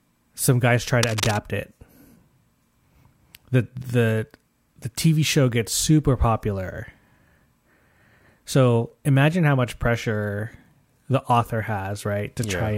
some guys try to adapt it. The the the TV show gets super popular. So imagine how much pressure the author has, right, to try yeah.